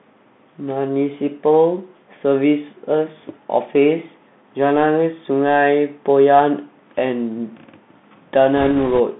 Municipal Services Office Jalan Sungei Poyan and Dunearn Road